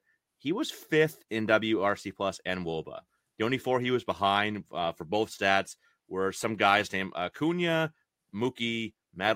he was fifth in WRC plus and WOBA. The only four he was behind uh, for both stats were some guys named Acuna, Mookie, Matt